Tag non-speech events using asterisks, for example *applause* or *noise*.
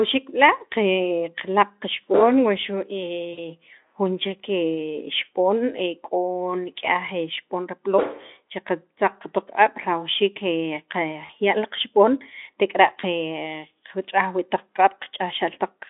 b'la' qe qalaq' qaxab'on wuxu' jun *hesitation* jun chek xib'on, k'o nik'yaj *hesitation* xib'on re *noise* plow che qatzaq pi qaq'ab' rajawxiik qaya' li qaxib'on tek'ara' qach'aj wii' taq qab'ab', xa'l taq